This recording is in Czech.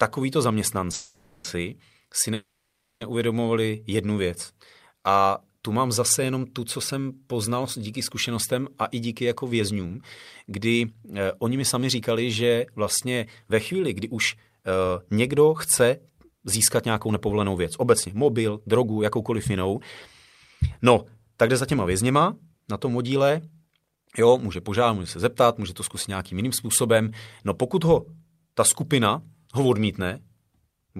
takovýto zaměstnanci si neuvědomovali jednu věc. A tu mám zase jenom tu, co jsem poznal díky zkušenostem a i díky jako vězňům, kdy eh, oni mi sami říkali, že vlastně ve chvíli, kdy už eh, někdo chce získat nějakou nepovolenou věc, obecně mobil, drogu, jakoukoliv jinou, no, tak jde za těma vězněma na tom oddíle, jo, může požádat, může se zeptat, může to zkusit nějakým jiným způsobem, no pokud ho ta skupina ho odmítne,